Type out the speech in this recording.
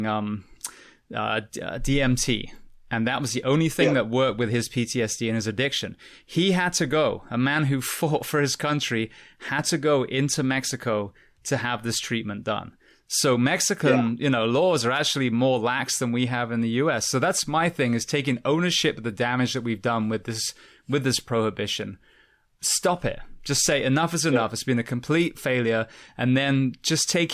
um, uh, DMT. Uh, and that was the only thing yeah. that worked with his PTSD and his addiction. He had to go, a man who fought for his country, had to go into Mexico to have this treatment done. So Mexican, yeah. you know, laws are actually more lax than we have in the US. So that's my thing is taking ownership of the damage that we've done with this with this prohibition stop it. Just say enough is enough. Yeah. It's been a complete failure. And then just